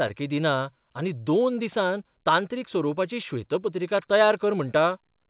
सारकी दिना आनी दोन दिसांत तांत्रीक स्वरुपाची श्वेतपत्रिका तयार कर म्हणटा.